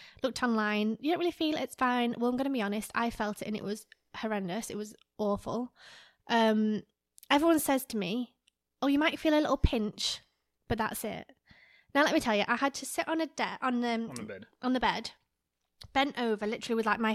Looked online, you don't really feel it. It's fine. Well, I'm going to be honest. I felt it, and it was horrendous. It was awful. Um, everyone says to me, "Oh, you might feel a little pinch, but that's it." Now, let me tell you, I had to sit on a de- on, on the bed on the bed, bent over, literally with like my